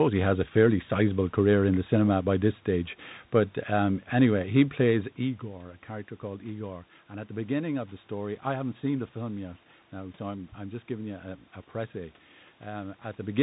he has a fairly sizable career in the cinema by this stage. But um, anyway, he plays Igor, a character called Igor. And at the beginning of the story, I haven't seen the film yet now, so I'm, I'm just giving you a, a presse. Um, at the beginning